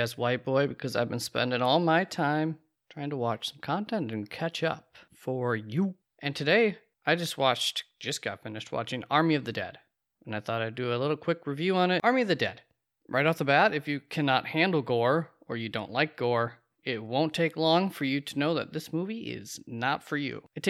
ass white boy because I've been spending all my time trying to watch some content and catch up for you. And today, I just watched, just got finished watching Army of the Dead. And I thought I'd do a little quick review on it. Army of the Dead. Right off the bat, if you cannot handle gore or you don't like gore, it won't take long for you to know that this movie is not for you. It